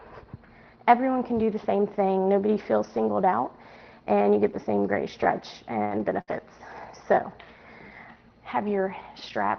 everyone can do the same thing. Nobody feels singled out and you get the same great stretch and benefits. So have your strap